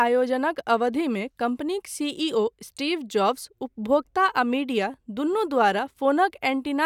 आयोजनक अवधिमे कम्पनीक सीईओ स्टीव जॉब्स, उपभोक्ता आ मीडिया, दूनू द्वारा फोनक एन्टीनाक